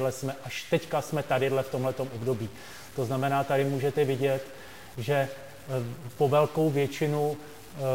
jsme, až teďka jsme tadyhle v tomhle období. To znamená, tady můžete vidět, že e, po velkou většinu e,